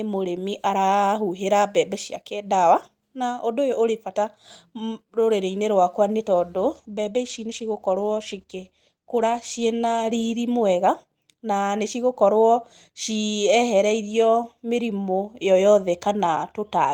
mũrĩmi arahuhĩra mbembe ciake ndawa, na ũndũ ũyũ ũrĩ bata rũrĩrĩ-inĩ rwakwa nĩ tondũ, mbembe ici nĩ cigũkorwo cikĩkũra ciĩna riri mwega, na nĩ cigũkorwo ciehereirio mĩrimũ yoyothe kana tũtambi